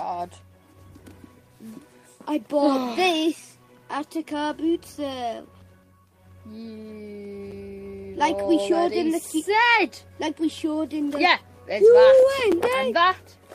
Hard. I bought this at a car boot sale. You like we showed in the said. Like we showed in the yeah. There's Ooh, that and, and that